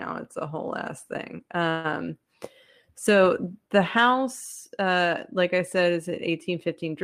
now, it's a whole ass thing. Um, so the house, uh, like I said, is at 1815